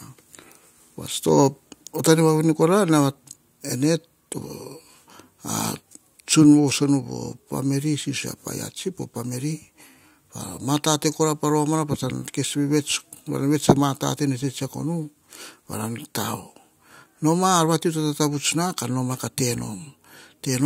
Upas, to, yata ne voa vene kora na, ene to, tsun voso po family sisio a paa chip, chip po family. Ka pa matate pa romana, tsan kes vevets pa romana. Vevets a matate nene tsetsako nu. Varom touo nama, ar vati to tata vuts kom noma ka tenom, tenom